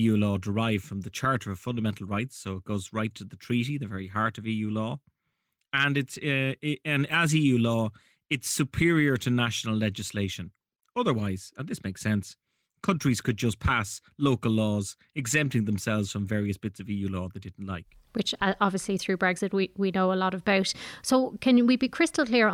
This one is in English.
EU law derived from the Charter of Fundamental Rights. So it goes right to the treaty, the very heart of EU law. And it's uh, it, and as EU law, it's superior to national legislation. Otherwise, and this makes sense, countries could just pass local laws exempting themselves from various bits of EU law they didn't like. Which uh, obviously through Brexit we, we know a lot about. So, can we be crystal clear